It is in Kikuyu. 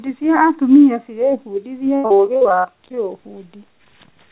cia atumia cirebundithia ũũgĩ wa kĩũbundi.